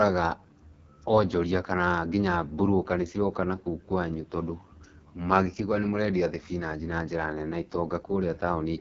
ũkoraga onjoria kana nginya mburũka nĩ ciroka na kũu kwanyu tondũ mangĩkĩigua nĩ mũrendia thibinanji na njĩra nene itonga kũũrĩa taũni